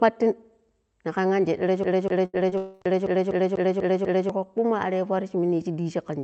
kwatin.ni kan an jeɗere shi forugo kumo are fuat shi muni yishi ɗijji kan